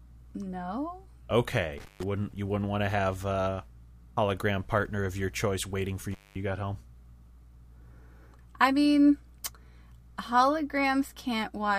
no. Okay, wouldn't. You wouldn't want to have a hologram partner of your choice waiting for you got home. I mean, holograms can't wash